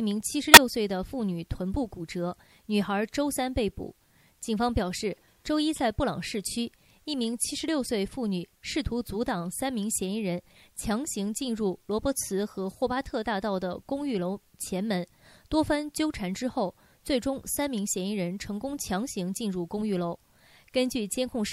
名七十六岁的妇女臀部骨折。女孩周三被捕。警方表示，周一在布朗市区，一名七十六岁妇女试图阻挡三名嫌疑人强行进入罗伯茨和霍巴特大道的公寓楼前门，多番纠缠之后，最终三名嫌疑人成功强行进入公寓楼。根据监控视